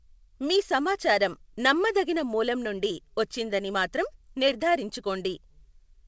మీ సమాచారం నమ్మదగిన మూలం నుండి వచ్చిందని మాత్రం నిర్ధారించుకోండి.